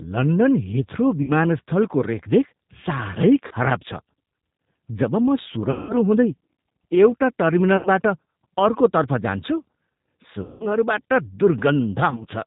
London Heathrow विमानस्थलको रेखदेख साह्रै खराब छ। जब म सुरुङ्गहरू हुँदै एउटा टर्मिनलबाट अर्कोतर्फ जान्छु, सुरुङ्गहरूबाट दुर्गन्ध आउँछ।